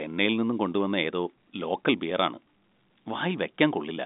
ചെന്നൈയിൽ നിന്നും കൊണ്ടുവന്ന ഏതോ ലോക്കൽ ബിയർ ആണ്, വായിൽ വെക്കാൻ കൊള്ളില്ല.